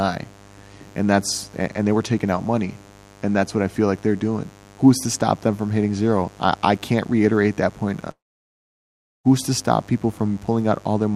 I, and that's and they were taking out money, and that's what I feel like they're doing. Who's to stop them from hitting zero? I, I can't reiterate that point uh, Who's to stop people from pulling out all their